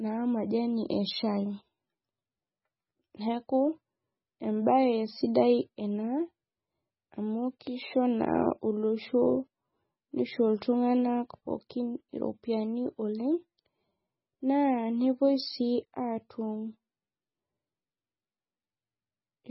na majanu eshai neakuvembae. Sidai ena amu kisho na olosho misho ltunganak iropiyiani oleng na napuoi atum